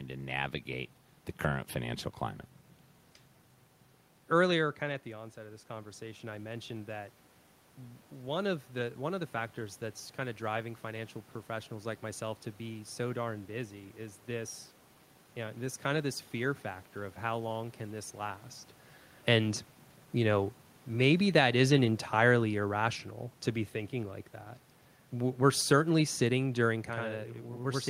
to navigate the current financial climate. Earlier, kind of at the onset of this conversation, I mentioned that one of the one of the factors that's kind of driving financial professionals like myself to be so darn busy is this you know, this kind of this fear factor of how long can this last and you know maybe that isn't entirely irrational to be thinking like that we're certainly sitting during kind of we're sitting in